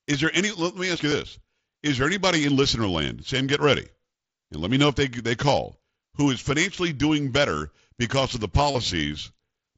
Is there any? Let me ask you this: Is there anybody in listener land? Sam, get ready, and let me know if they they call. Who is financially doing better because of the policies